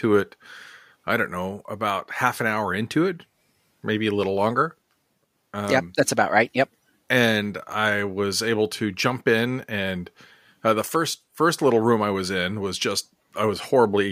it, I don't know, about half an hour into it, maybe a little longer. Um, that's about right. Yep. And I was able to jump in and uh, the first first little room I was in was just I was horribly